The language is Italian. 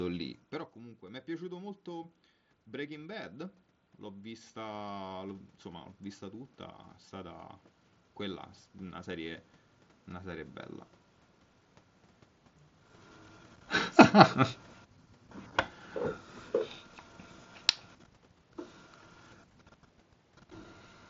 lì. Però comunque mi è piaciuto molto Breaking Bad, l'ho vista, l'ho- insomma, l'ho vista tutta, è stata quella, una serie, una serie bella.